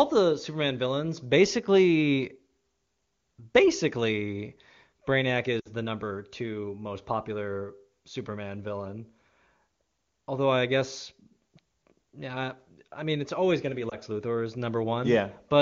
the Superman villains, basically, basically, Brainiac is the number two most popular Superman villain. Although I guess, yeah, I mean it's always going to be Lex Luthor is number one. Yeah.